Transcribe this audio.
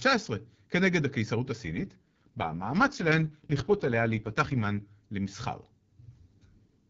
כנגד הקיסרות הסינית, במאמץ שלהן לכפות עליה להיפתח עימן למסחר.